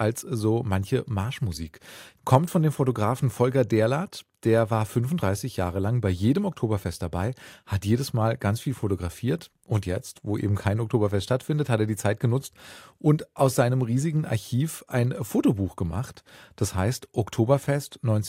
als so manche Marschmusik. Kommt von dem Fotografen Volker Derlath, der war 35 Jahre lang bei jedem Oktoberfest dabei, hat jedes Mal ganz viel fotografiert und jetzt, wo eben kein Oktoberfest stattfindet, hat er die Zeit genutzt und aus seinem riesigen Archiv ein Fotobuch gemacht. Das heißt Oktoberfest